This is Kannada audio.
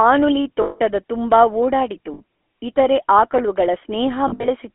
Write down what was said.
ಮಾನುಲಿ ತೋಟದ ತುಂಬಾ ಓಡಾಡಿತು, ಇತರೆ ಆಕಳುಗಳ ಸ್ನೇಹ ಬೆಳೆಸಿತು.